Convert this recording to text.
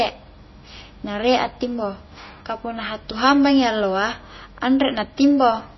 na riek attimbo ka punna hattu hambangi alloa anre na timbo